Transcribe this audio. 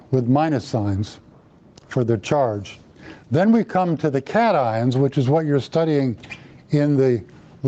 with minus signs for the charge. Then we come to the cations, which is what you're studying in the